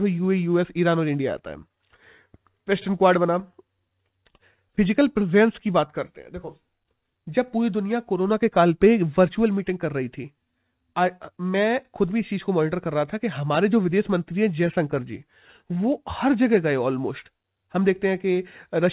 में UA US Iran और India आता है वेस्टर्न क्वाड बना फिजिकल प्रेजेंस की बात करते हैं देखो जब पूरी दुनिया कोरोना के काल पे वर्चुअल मीटिंग कर रही थी आ, मैं खुद भी इस चीज़ को मॉनिटर कर रहा था कि हमारे जो विदेश मंत्री हैं जयशंकर जी वो हर जगह गए ऑलमोस्ट हम देखते हैं कि रशिया